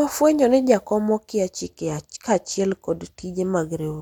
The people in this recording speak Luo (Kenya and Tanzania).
wafwenyo ni jakom okia chike kaachiel kod tije mag